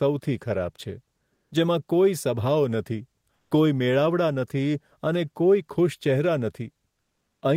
સૌથી ખરાબ છે, જેમાં કોઈ સભાઓ નથી, કોઈ મેળાવડા નથી અને કોઈ ખુશ ચહેરા નથી.